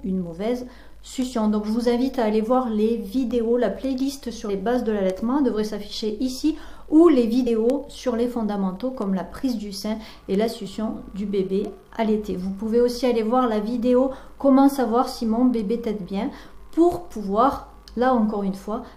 une mauvaise donc je vous invite à aller voir les vidéos, la playlist sur les bases de l'allaitement devrait s'afficher ici ou les vidéos sur les fondamentaux comme la prise du sein et la succion du bébé allaité. Vous pouvez aussi aller voir la vidéo comment savoir si mon bébé tète bien pour pouvoir, là encore une fois,